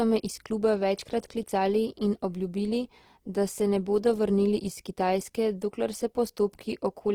me iz kluba večkrat klicali in obljubili, da se ne bodo vrnili iz Kitajske, dokler se postopki okoli